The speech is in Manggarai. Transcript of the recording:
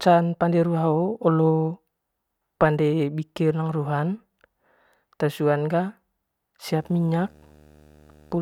can pande ruha hoo olong pande bike neng ruhan te suan ga pande bike minyakn poli